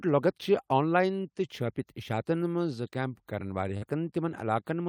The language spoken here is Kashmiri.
لۄغت چھِ آن لائن تہٕ چھٲپِتھ اِشعاتن منز زِ كیمپ كرن وٲلہِ ہیكن یمن علاقن